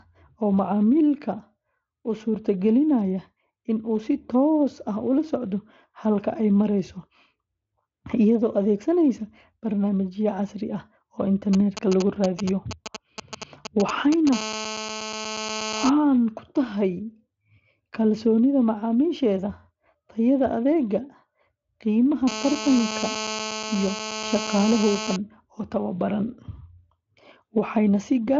oo macaamilka u suurtagelinaya in uu si toos ah ula socdo halka ay marayso, iyadoo adeegsanaysa barnaamijyo casri ah oo internetka lagu raadiyo, waxayna caan ku tahay kalsoonida macaamiisheeda, tayada adeegga, qiimaha tartanka, iyo shaqaale hufan oo tababaran, waxayna si